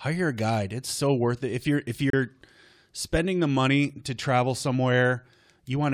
hire a guide. It's so worth it. If you're if you're spending the money to travel somewhere, you want